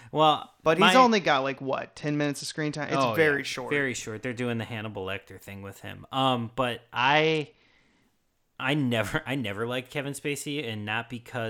Well, but my, he's only got like what ten minutes of screen time. It's oh, very yeah, short. Very short. They're doing the Hannibal Lecter thing with him. Um, but I, I never, I never liked Kevin Spacey, and not because